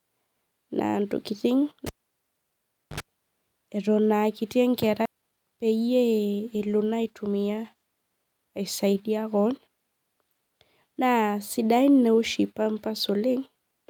na ntokitin eton aakiti enkerai peyie elo aitumia aisaidia keon na sidai oshi oleng